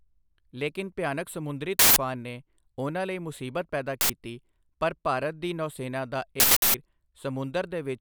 ਲੇਕਿਨ ਭਿਆਨਕ ਸਮੁੰਦਰੀ ਤੂਫ਼ਾਨ ਨੇ ਉਨ੍ਹਾਂ ਲਈ ਮੁਸੀਬਤ ਪੈਦਾ ਕੀਤੀ ਪਰ ਭਾਰਤ ਦੀ ਨੌਸੈਨਾ ਦਾ ਇਹ ਵੀਰ ਸਮੁੰਦਰ ਦੇ ਵਿੱਚ